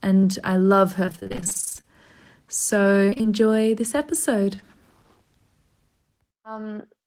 and I love her for this. So enjoy this episode. Um,